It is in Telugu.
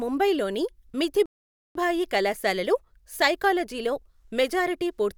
ముంబైలోని మిథిబాయి కళాశాలలో సైకాలజీలో మెజార్టీ పూర్తి